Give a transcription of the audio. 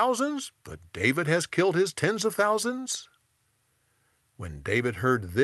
thousands, but David has killed his tens of thousands. When David heard